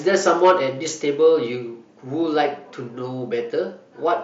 there someone at this table you'll like to know better what